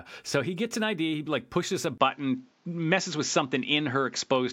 So he gets an idea. He like pushes a button, messes with something in her exposed